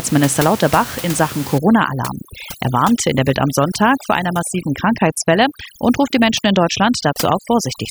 Gesundheitsminister Lauterbach in Sachen Corona-Alarm. Er warnt in der Bild am Sonntag vor einer massiven Krankheitswelle und ruft die Menschen in Deutschland dazu auf, vorsichtig